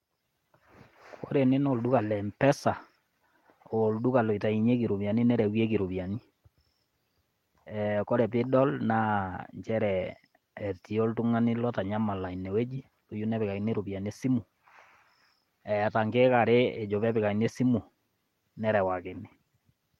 Kore ene naa olduka le Mpesa, olduka lotainyieki iropiani nereweeki iropiani. Ore piidol naa nchere etii oltung'ani otanyamala ine wueji, oyeu nepikakini iropiani esimu, eata inkeek are ejo peepikakini esimu, nerewakini.